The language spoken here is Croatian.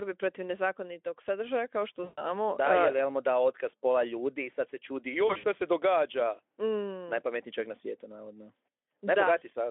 protiv nezakonitog sadržaja, kao što znamo. Da, jer Elmo dao otkaz pola ljudi i sad se čudi, joj, što se događa? Mm. Najpametniji čovjek na svijetu, navodno. Najbogatiji svakako.